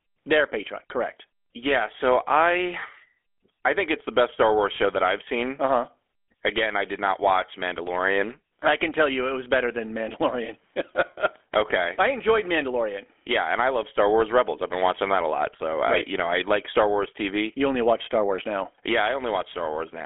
their Patreon, correct. Yeah, so I, I think it's the best Star Wars show that I've seen. Uh huh. Again, I did not watch Mandalorian. I can tell you it was better than Mandalorian. okay. I enjoyed Mandalorian. Yeah, and I love Star Wars Rebels. I've been watching that a lot. So right. I you know, I like Star Wars TV. You only watch Star Wars now. Yeah, I only watch Star Wars now.